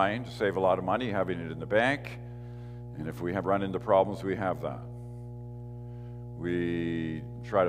trying to save a lot of money, having it in the bank, and if we have run into problems, we have that. We try to